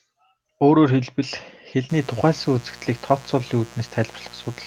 Өөрөөр хэлбэл, хэлний тухайлсан үзэгдлийг тооцооллын үүднээс тайлбарлах судалгаа гэж